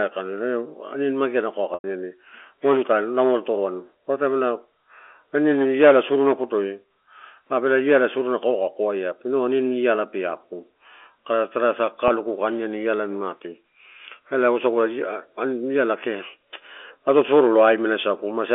ai kai, aniani magea nalo kaua aniani wain ka naulo atoro. Aniani iala suruna podoi apu ela iala suruna nalo kau kai koaia inau aniani ialabea apuku tara kakaluku kai. Aniani ialan mati. Iala kee atoatosoro aimalasagu,